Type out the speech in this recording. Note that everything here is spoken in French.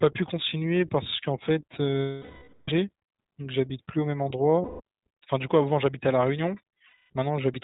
pas pu continuer parce qu'en fait, euh, déménagé. Donc j'habite plus au même endroit. Enfin, du coup, avant, j'habitais à La Réunion. Maintenant, j'habite